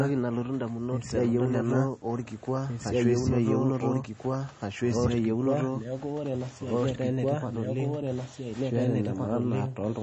entoki nalotu ndamunot tenadol ena naa esiai eunoto orkikua ashu esiai eunoto orkikua, neeku ore ena siai netaa ene tipat oleng'